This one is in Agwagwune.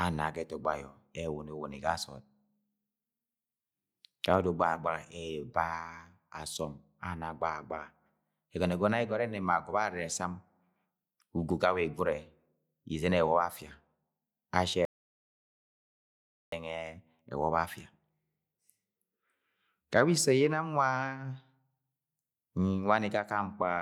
ana ga ẹtọgbọ ayọ ẹrẹ ẹwuni ye uwuni ga sọọd gayẹodo gbagagbaga ẹba asọm ana gbagagbaga ẹgọmọ egọnọ ayẹk egọnọ ẹrẹ ne ma agobe arre sam, ugo ga wẉ igwude, iveni ẹwọbọ afia, ashi nwẹ ẹwọbọ afai ga wẹ issẹ yẹ nam nwaa nwa ni ga Akamkpa,